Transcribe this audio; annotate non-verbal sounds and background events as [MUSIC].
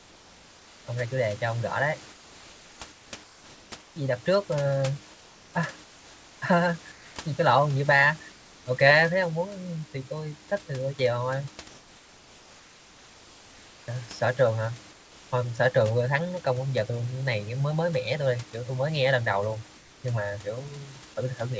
ông ra chủ đề cho ông gỡ đấy gì đợt trước ờ, à, [LAUGHS] à, gì cái lộn vậy ba ok thế ông muốn thì tôi thích thì tôi chèo thôi sở, sở trường hả không sở trường vừa thắng nó công giờ tôi cái này mới mới mẻ tôi kiểu tôi mới nghe lần đầu luôn nhưng mà kiểu thử thử nghiệm